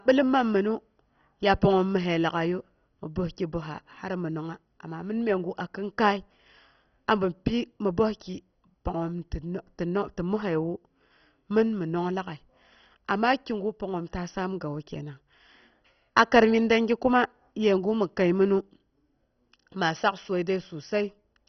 bilom man minu, ya pangngoom məsse lag'aiyu mi bəski bəssa har mi nongnga ama min məigu a kinkai a mi pi mi bəski pangngoom tɨ məssewu min mi nong lag'ai amma kigu pangngoom ta saamgawu kenang. A karamin dengi kuma yegu mi kəiminu, maa saksoii dəi susai,